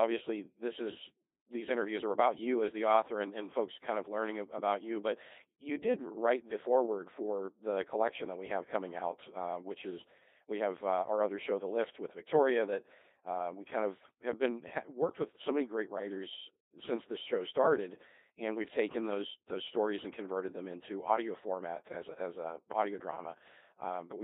obviously this is these interviews are about you as the author and, and folks kind of learning about you. But you did write the foreword for the collection that we have coming out, uh, which is we have uh, our other show, The Lift, with Victoria that uh, we kind of have been ha- worked with so many great writers since the show started, and we've taken those those stories and converted them into audio format as as a audio drama. Um, but we